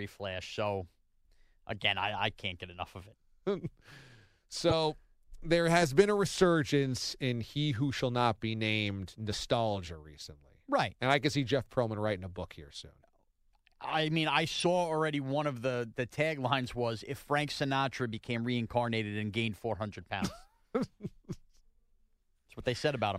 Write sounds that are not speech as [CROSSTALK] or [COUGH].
flash, so again, I, I can't get enough of it. [LAUGHS] so there has been a resurgence in He Who Shall Not Be Named nostalgia recently. Right. And I can see Jeff Pearlman writing a book here soon. I mean, I saw already one of the, the taglines was if Frank Sinatra became reincarnated and gained 400 pounds. [LAUGHS] what they said about